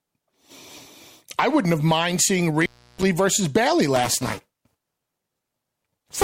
I wouldn't have mind seeing Rhea versus Bayley last night for